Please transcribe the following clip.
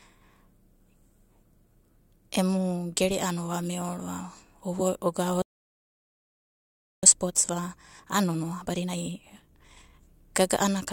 emu gere'ana ova meoroava. Oga o spots va ana nonoa badina ai gaga'ana ka